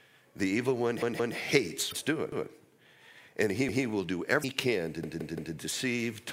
The evil one hates God's doing. And he will do everything he can to deceive, to lie,